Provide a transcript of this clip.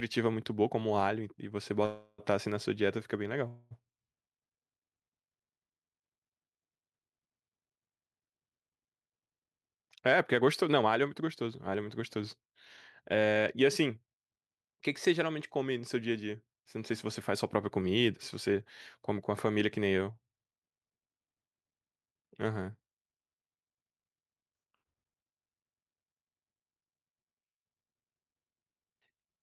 nutritiva muito boa, como o alho, e você botar assim na sua dieta, fica bem legal. É, porque é gostoso. Não, alho é muito gostoso. Alho é muito gostoso. É, e assim, o que que você geralmente come no seu dia a dia? Eu Não sei se você faz sua própria comida, se você come com a família que nem eu. Aham.